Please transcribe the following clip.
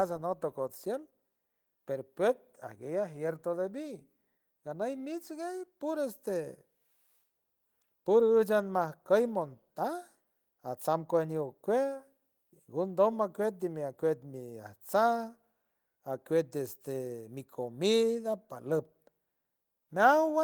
anok tocoshiuñ per püt ajier todavi ganey mich guey puro este pur ujch ajmaj key montar ajtsam kuej ñiw kuej ngundom akuet timi akuet mij ajtsaj akuet este mi comida palut meawan